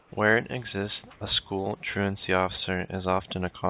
Where it exists, a school truancy officer is often a